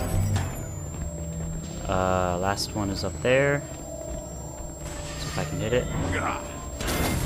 Uh, last one is up there. So if I can hit it.